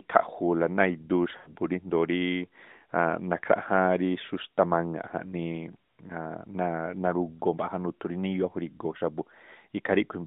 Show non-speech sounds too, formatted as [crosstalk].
khaꞌjuu̱ la náa̱ iduu xa̱bu̱ ríndoo̱. rí nakhrájáán ri xú xtá ma̱ŋa̱ꞌ jaꞌnii. [hesitation] narugoo mbaꞌja nuthu rí níyoo ákhrui̱go̱o̱ xa̱bu̱ ikhaa ríꞌkhui̱